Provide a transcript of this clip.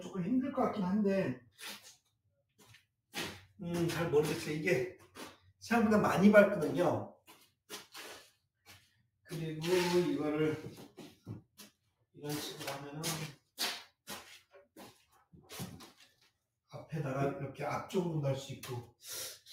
조금 힘들 것 같긴 한데 음, 잘 모르겠어요. 이게 사람보다 많이 밟거든요. 그리고 이거를 이런 식으로 하면은 앞에다가 이렇게 앞쪽으로 넣수 있고